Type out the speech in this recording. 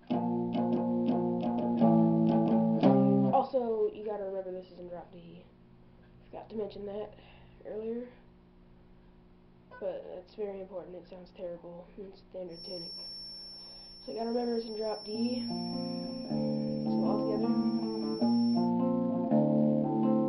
this is in drop D. Forgot to mention that earlier. But it's very important. It sounds terrible in standard tuning. So you gotta remember it's in drop D.